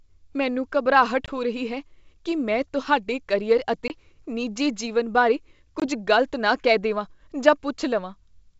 ਮੈਨੂੰ ਘਬਰਾਹਟ ਹੋ ਰਹੀ ਹੈ ਕੀ ਮੈਂ ਤੁਹਾਡੇ ਕਰੀਅਰ ਅਤੇ ਨਿੱਜੀ ਜੀਵਨ ਬਾਰੇ ਕੁੱਝ ਗ਼ਲਤ ਨਾ ਕਹਿ ਦੇਵਾਂ ਜਾਂ ਪੁੱਛ ਲਵਾਂ।